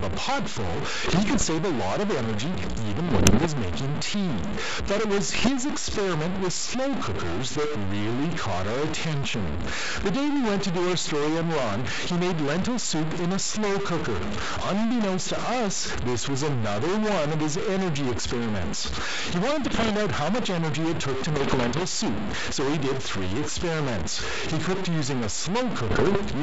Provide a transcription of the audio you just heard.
a potful, he could save a lot of energy even when he was making tea. But it was his experiment with slow cookers that really caught our attention. The day we went to do our story on Ron, he made lentil soup in a slow cooker. Unbeknownst to us, this was another one of his energy experiments. He wanted to find out how much energy it took to make lentil soup, so he did three experiments. He cooked using a slow cooker, you